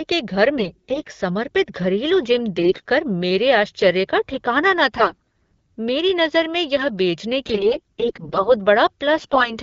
के घर में एक समर्पित घरेलू जिम देखकर मेरे आश्चर्य का ठिकाना न था, मेरी नजर में यह बेचने के लिए एक बहुत बड़ा प्लस पॉइंट